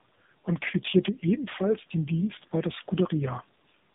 und quittierte ebenfalls den Dienst bei der Scuderia.